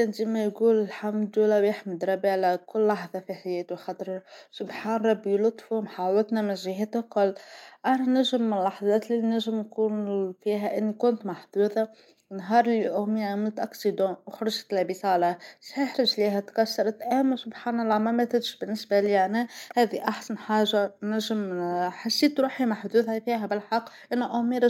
ديما يقول الحمد لله ويحمد ربي على كل لحضة في حياتوا خاطر سبحان ربي لطفو محاوطنا من جهات الكل، أنا نجم لحظات لنجم فقول فيها إنى كنت محظوظة نهار اللى أمى عملت أكسيدو وخرجت لابسة على، صحيح رجليها اتكسرت امش سبحان الله ما ماتتش بالنسبة ليا أنا هاذي أحسن حاجة نجم حسيت روحي محظوظة فيها بالحق أن أمي